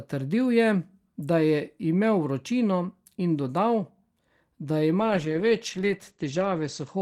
Zatrdil je, da je imel vročino, in dodal, da ima že več let težave s